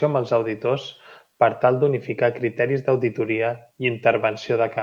amb els auditors per tal d'unificar criteris d'auditoria i intervenció de